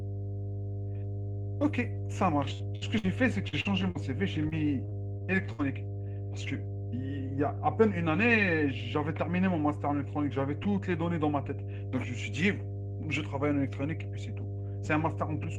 Ok, ça marche. Ce que j'ai fait, c'est que j'ai changé mon CV, j'ai mis électronique. Parce que il y a à peine une année, j'avais terminé mon master en électronique, j'avais toutes les données dans ma tête. Donc je me suis dit, je travaille en électronique et puis c'est tout. C'est un master en plus